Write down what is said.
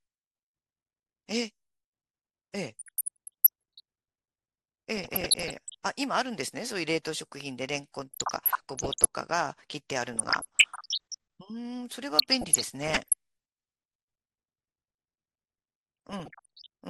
え、え、え、え、え、あ、今あるんですね。そういう冷凍食品でレンコンとかごぼうとかが切ってあるのが。うーん、それは便利ですね。うん、う